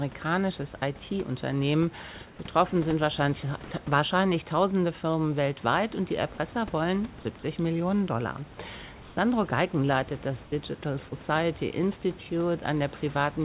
amerikanisches IT-Unternehmen. Betroffen sind wahrscheinlich, wahrscheinlich tausende Firmen weltweit und die Erpresser wollen 70 Millionen Dollar. Sandro Geiken leitet das Digital Society Institute an der privaten